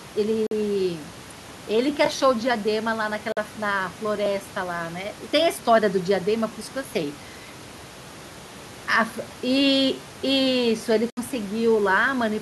ele ele que achou o diadema lá naquela na floresta lá, né? E Tem a história do diadema, por isso que eu sei. A f- e isso, ele conseguiu lá manipular